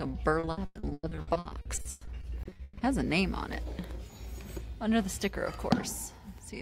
a burlap and leather box. It has a name on it. Under the sticker, of course. Let's see